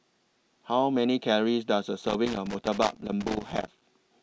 How Many Calories Does A Serving of Murtabak Lembu Have